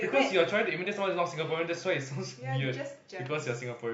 because you're trying to imitate someone who is not Singaporean that's why it sounds weird because you're Singaporean